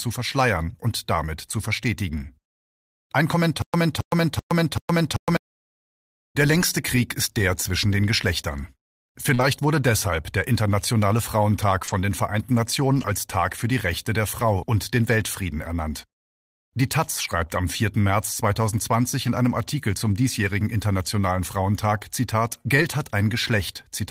zu verschleiern und damit zu verstetigen. Ein Kommentar Der längste Krieg ist der zwischen den Geschlechtern. Vielleicht wurde deshalb der Internationale Frauentag von den Vereinten Nationen als Tag für die Rechte der Frau und den Weltfrieden ernannt. Die Taz schreibt am 4. März 2020 in einem Artikel zum diesjährigen Internationalen Frauentag, Zitat, Geld hat ein Geschlecht, Zitat